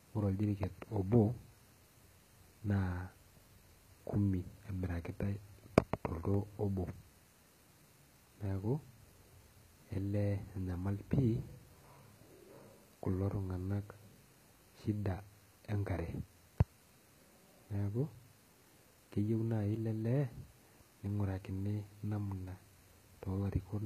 ore oljeriket obo naa kumi emirakitae oltoo obo. neeku enyamali pii kulo tunganak shida enkare ,neeku keyieu naaji ele lee ningurakini namuna toolarikok